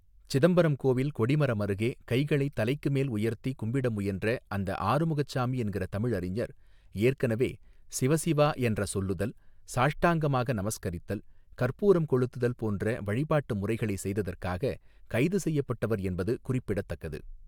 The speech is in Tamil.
சிதம்பரம் கோவில் கொடிமரம் அருகே கைகளை தலைக்குமேல் உயர்த்தி கும்பிட முயன்ற அந்த ஆறுமுகச்சாமி என்கிற தமிழறிஞர் ஏற்கனவே சிவ சிவா என்ற சொல்லுதல் சாஷ்டங்கமாக நமஸ்கரித்தல் கற்பூரம் கொளுத்துதல் போன்ற வழிபாட்டு முறைகளை செய்ததற்காக கைது செய்யப்பட்டவர் என்பது குறிப்பிடத்தக்கது.